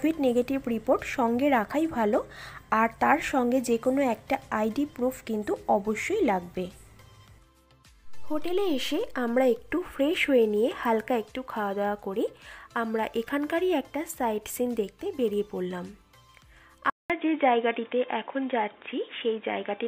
Covid negative report সঙ্গে রাখাই ভালো আর তার সঙ্গে যে কোনো একটা আইডি প্রুফ কিন্তু অবশ্যই লাগবে হোটেলে এসে আমরা একটু ফ্রেশ হয়ে নিয়ে হালকা একটু খাওয়া দাওয়া করি আমরা এখানকারই একটা সাইট সিন দেখতে বেরিয়ে পড়লাম আমরা যে জায়গাটিতে এখন যাচ্ছি সেই জায়গাটির